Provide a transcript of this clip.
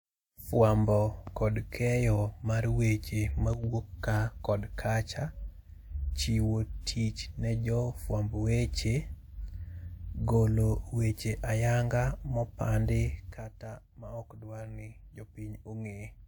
Fuambo kod keyo mar weche mawuok kaa kod kacha. Chiwo tich ne jofuamb weche. Golo weche ayanga mopandi kata maokdwarni jopiny ong'e.